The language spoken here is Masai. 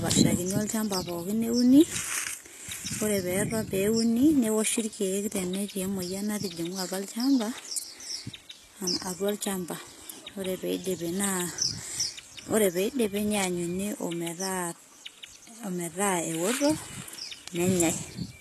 neidapashakini olchamba pokin neuni. ore pee uni neoshi ilkeek tenetii emoyian natijingua atua olchamba, atua olchamba, ore peidipi naa ore peindipi nianyuni ometa eoto nenyae.